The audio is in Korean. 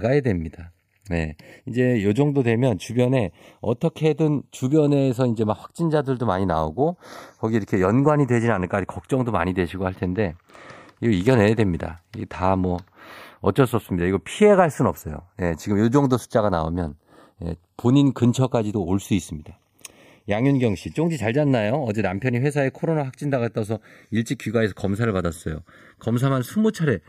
됩니다. 네. 이제 요 정도 되면 주변에 어떻게든 주변에서 이제 막 확진자들도 많이 나오고 거기 이렇게 연관이 되진 않을까 걱정도 많이 되시고 할 텐데 이거 이겨내야 됩니다. 이게 다 뭐 어쩔 수 없습니다. 이거 피해갈 수는 없어요. 예, 네, 지금 요 정도 숫자가 나오면 예, 본인 근처까지도 올 수 있습니다. 양윤경 씨, 쫑지 잘 잤나요? 어제 남편이 회사에 코로나 확진자가 떠서 일찍 귀가해서 검사를 받았어요. 검사만 20차례.